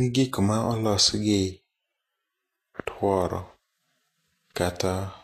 gikma olos gi tworo kata